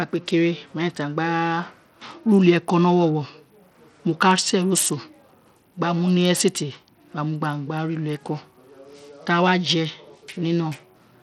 se kere, ina eren ti a gba, re ulieko ti agba re ulieko ni owowo mo kase ni uso gba mu ni esete gba mu gba ghan gba re ulieko ti a wa je ninoron,